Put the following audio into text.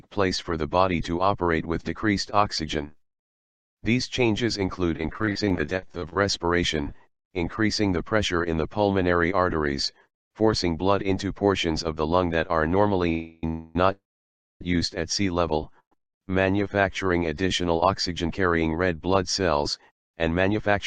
place for the body to operate with decreased oxygen. These changes include increasing the depth of respiration, increasing the pressure in the pulmonary arteries, forcing blood into portions of the lung that are normally not used at sea level, manufacturing additional oxygen-carrying red blood cells, and manufacturing